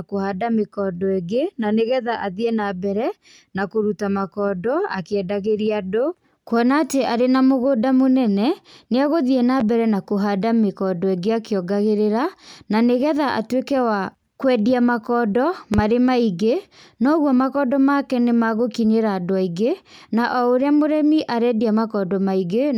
kũhanda mĩkondo ĩngĩ, nanĩgetha athiĩ nambere, nakũruta makondo, akĩendagĩria andũ, kuona atĩ arĩ na mũgũnda mũnene, nĩagũthiĩ nambere na kũhanda mĩkondo ĩngĩ akĩongagĩrĩra, nanĩgetha atwĩke wa, kũendia makondo, marĩ maingĩ, noguo makondo make nĩmagũkinyĩra andũ aingĩ, na oũrĩa mũrĩmi arendia makondo maingĩ,